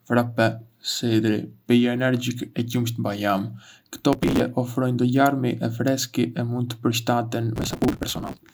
frappè, sidri, pije energjike e qumësht bajame. Ktò pije ofrojndë larmi e freski e mund të përshtaten me sapúrt personale.